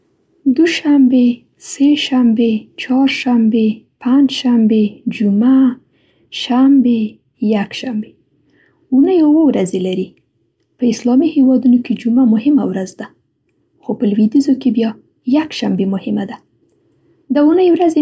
دوشنبې، سه شنبې، چهار شنبې، پنجشنبې، جمعه، شنبې، یکشنبې. اوونۍ اووه ورځې لري. په اسلامي هېوادونو کې جمعه مهمه ورځ ده خو په لوېدیځو کې بیا یکشنبه مهمه ده. د اوونۍ ورځې